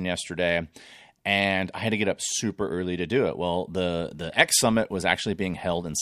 yesterday and I had to get up super early to do it. Well, the the X Summit was actually being held in